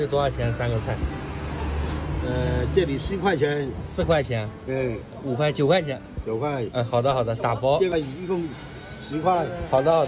这多少钱三个菜？呃，这里四块钱，四块钱。对，五块，九块钱，九块。哎，好的好的，打包。这个一共十块。好的好